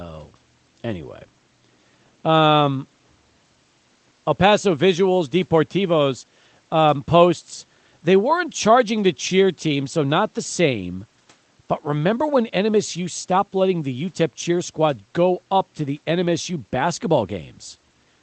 So anyway. Um El Paso Visuals Deportivos um, posts they weren't charging the cheer team, so not the same. But remember when NMSU stopped letting the UTEP cheer squad go up to the NMSU basketball games?